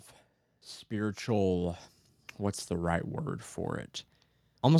spiritual what's the right word for it? Almost